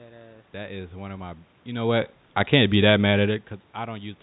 dead ass. That is one of my. You know what? I can't be that mad at it because I don't use